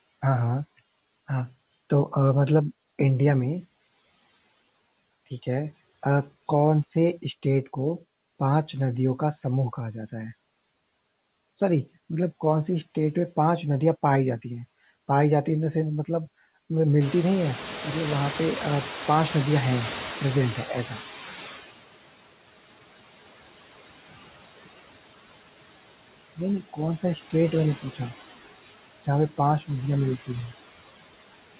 हाँ हाँ हाँ तो अ, मतलब इंडिया में ठीक है अ, कौन से स्टेट को पांच नदियों का समूह कहा जाता है सॉरी मतलब कौन सी स्टेट में पांच नदियां पाई जाती हैं पाई जाती है इन द सेंस मतलब मि- मिलती नहीं है मतलब वहां पे अ, पांच नदियां हैं प्रेजेंट है ऐसा नहीं नहीं कौन सा स्टेट मैंने पूछा जहाँ पे पांच नदियां मिलती हैं